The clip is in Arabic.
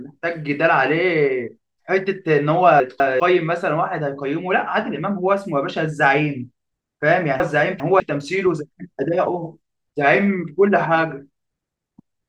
محتاج جدال عليه حته ان هو يتقيم مثلا واحد هيقيمه لا عادل امام هو اسمه يا باشا الزعيم فاهم يعني هو الزعيم في تمثيله زعيم في ادائه زعيم في كل حاجه